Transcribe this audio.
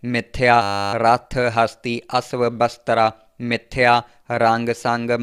मिथ्या रथ हस्ती अश्व बस्तरा मिथ्या रंग संग